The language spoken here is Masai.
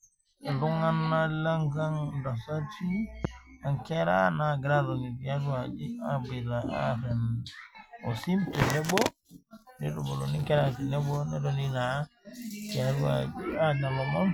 iltungana lenkang intasati, inkera nagira atoni tiatuaaji aboita aarr osim tenebo, nitubuluni inkera tenebo aitubulu inkera nitoki aanya ilomon